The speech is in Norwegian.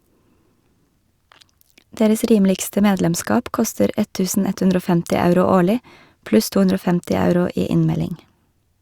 Deres rimeligste medlemskap koster 1150 euro årlig pluss 250 euro i innmelding.